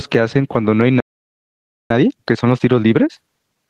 que hacen cuando no hay nadie, que son los tiros libres?